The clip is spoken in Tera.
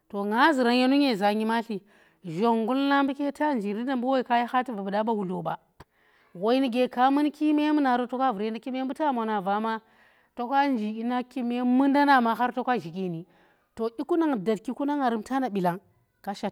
to nga zuran yonu ngeza nyimatli zhongnggul na mbuke ta njiri nda mbu woi kayi hati va bu da ba wudlo ba woi nuge ka mun ki memunaro toka vur ye nda kume mbuke ta moona vaa ma, to kanji dyina kume mundana ma toka zhi dyeni dyiki nang datki na nga rum tana bilang, ka shata